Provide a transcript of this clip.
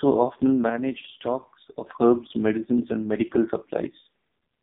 often managed stocks of herbs, medicines and medical supplies.